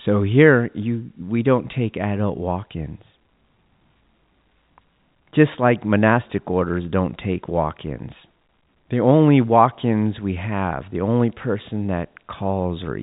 So here you we don't take adult walk-ins. Just like monastic orders don't take walk-ins. The only walk-ins we have, the only person that calls or